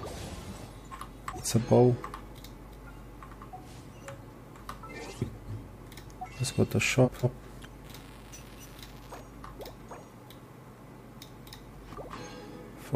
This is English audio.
It's a bow. Let's go to shop.